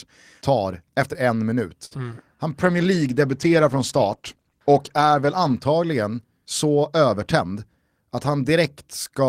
tar efter en minut. Mm. Han Premier League-debuterar från start och är väl antagligen så övertänd att han direkt ska